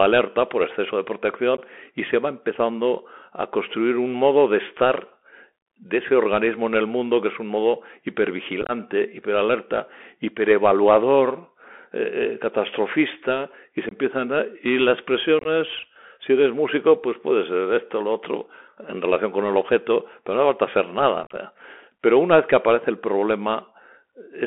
alerta, por exceso de protección, y se va empezando a construir un modo de estar de ese organismo en el mundo que es un modo hipervigilante, hiperalerta, hiperevaluador, eh, eh catastrofista, y se empiezan a, y las expresiones, si eres músico, pues puede ser esto, lo otro, en relación con el objeto, pero no falta ser nada. Pero una vez que aparece el problema,